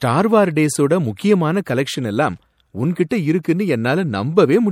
star war டேஸோட முக்கியமான collection எல்லாம் உன்கிட்ட இருக்குனு என்னால நம்பவே